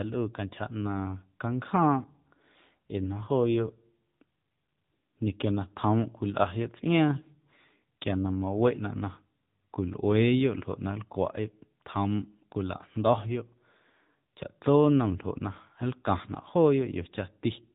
nlꞌuu cantyja ꞌnaaⁿ canjaaⁿꞌ ee na jooyoꞌ ñequio na tjoomꞌ cwilꞌayoꞌ tsꞌiaaⁿ quia na maweꞌnaꞌ cwilꞌueeyoꞌ ljoꞌ na nlcwaꞌyoꞌ tjoomꞌ cwilajndo̱yoꞌ chaꞌtso nnom ljoꞌ na nlcaⁿnaꞌ jooyoꞌ ꞌiochati